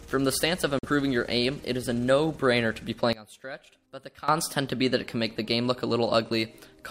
From the stance of improving your aim, it is a no-brainer to be playing on stretched, but the cons tend to be that it can make the game look a little ugly,